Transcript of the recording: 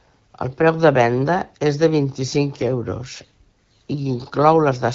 El preu de venda és de vint-i-cinc euros i inclou les